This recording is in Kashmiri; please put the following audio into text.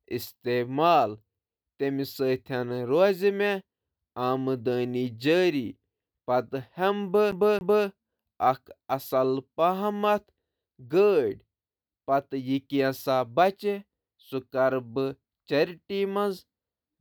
بہٕ عطیہ